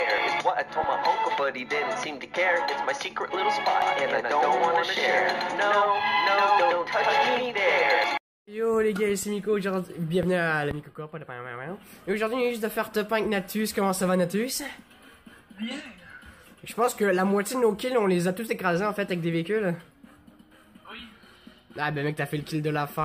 is what I told my uncle, but he didn't seem to care. It's my secret little spot, and I don't want to share. No, no, don't touch me there. Yo les gars, c'est Miko, bienvenue à la Miko Corp. Et aujourd'hui, on est juste de faire top 1 avec Natus. Comment ça va, Natus Bien. Je pense que la moitié de nos kills, on les a tous écrasés en fait avec des véhicules. Oui. Ah ben mec, t'as fait le kill de la